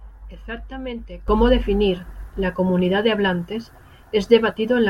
Exactamente cómo definir "la comunidad de hablantes" es debatido en la